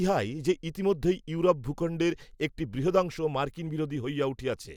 ইহাই, যে ইতিমধ্যেই ইউরোপ ভূখণ্ডের একটি, বৃহদংশ, মার্কিনবিরোধী হইয়া উঠিয়াছে